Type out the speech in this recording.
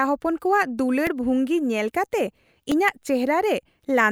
ᱦᱚᱯᱚᱱ ᱠᱚᱣᱟᱜ ᱫᱩᱞᱟᱹᱲ ᱵᱦᱝᱜᱤ ᱧᱮᱞ ᱠᱟᱛᱮ ᱤᱧᱟᱹᱜ ᱪᱮᱦᱮᱨᱟ ᱨᱮ ᱞᱟᱸᱫᱟ